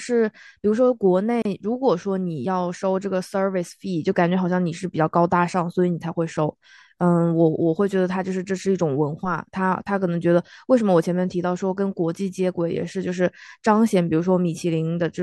是比如说国内，如果说你要收这个 service fee，就感觉好像你是比较高大上，所以你才会收。嗯，我我会觉得它就是这是一种文化，它它可能觉得为什么我前面提到说跟国际接轨也是就是彰显，比如说米其林的这